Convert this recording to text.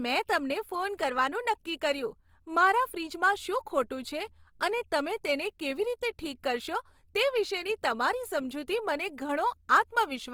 મેં તમને ફોન કરવાનું નક્કી કર્યું. મારા ફ્રિજમાં શું ખોટું છે અને તમે તેને કેવી રીતે ઠીક કરશો તે વિશેની તમારી સમજૂતી મને ઘણો આત્મવિશ્વાસ